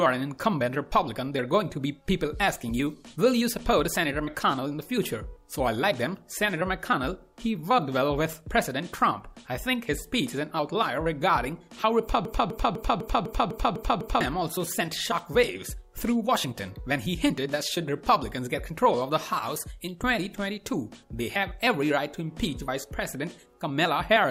are an incumbent Republican, there are going to be people asking you, will you support Senator McConnell in the future? So I like them, Senator McConnell, he worked well with President Trump. I think his speech is an outlier regarding how Republicans Graham also sent shockwaves through Washington when he hinted that should Republicans get control of the House in 2022, they have every right to impeach Vice President Kamala Harris.